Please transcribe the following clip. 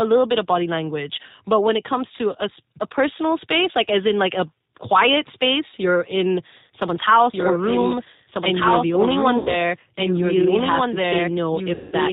a little bit of body language. But when it comes to a, a personal space, like as in like a quiet space, you're in someone's house or room and you're the only one there, you really have to say no if that